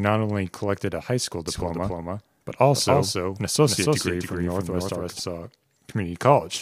not only collected a high school diploma, but also an associate degree from Northwest Arkansas Community College.